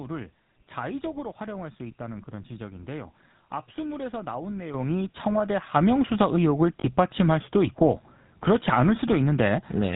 자의적으로 활용할 수 있다는 그런 지적인데요. 압수물에서 나온 내용이 청와대 하명 수사 의혹을 뒷받침할 수도 있고 그렇지 않을 수도 있는데 네.